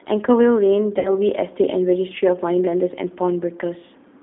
Anchorvale Lane Dalvey Estate and Registry of Moneylenders and Pawnbrokers